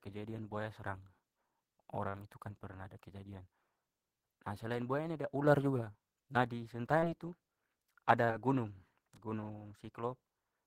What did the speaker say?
kejadian buaya serang orang, itu kan pernah ada kejadian. A, selain buaya ini ada ular juga. Nah, di sentani itu ada gunung, gunung cyclop,